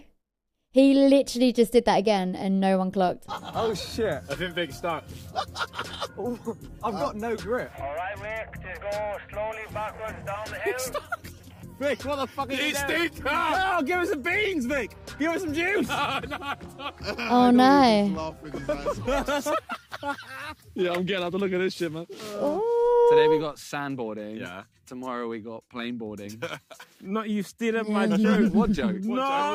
he literally just did that again and no one clocked. Oh shit. I didn't think stuck. oh, I've got no grip. Alright Vic, just go slowly backwards down the hill. stuck. Vic, what the fuck are you doing? He's Oh, give us some beans, Vic. Give us some juice. oh no. Oh, no. yeah, I'm getting out to look at this shit, man. Oh. Today we got sandboarding. Yeah. Tomorrow we got plane boarding. Not you stealing my joke. What joke? What